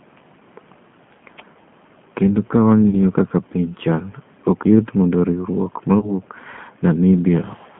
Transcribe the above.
Kendo ka wang'iyo kaka piny chal, ok yot mondo riwruok mawuok Namibia